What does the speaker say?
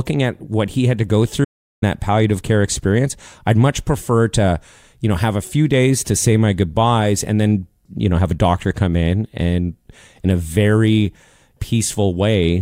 looking at what he had to go through that palliative care experience, I'd much prefer to, you know, have a few days to say my goodbyes and then, you know, have a doctor come in and in a very peaceful way